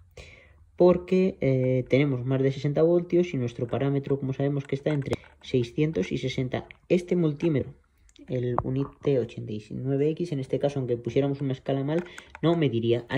porque eh, tenemos más de 60 voltios y nuestro parámetro, como sabemos, que está entre 600 y 60. Este multímetro, el UNIT T89X, en este caso, aunque pusiéramos una escala mal, no me diría. Hay